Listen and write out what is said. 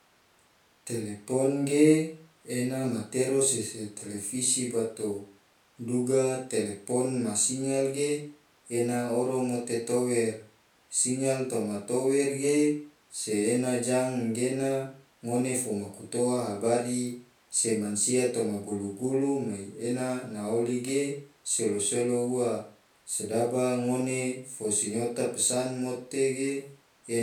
Telepon ge ena matero se televisi bato duga telepon ma sinyal ge ena oro mote tower, sinya toma tower ge se ena jang gena ngone fo maku toa habari se mansia toma gulu-gulu mai ena na oli ge selo-selo ua sedaba ngone fo sinyota pesan mote ge